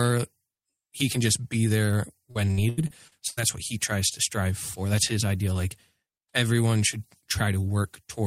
he can just be there when needed so that's what he tries to strive for that's his ideal like everyone should try to work